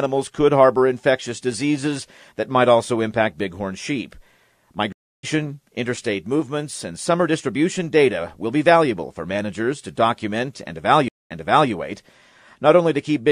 animals could harbor infectious diseases that might also impact bighorn sheep. Migration, interstate movements, and summer distribution data will be valuable for managers to document and evaluate, not only to keep